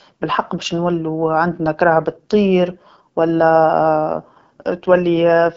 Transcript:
بالحق باش نولو عندنا كراهب تطير ولا تولي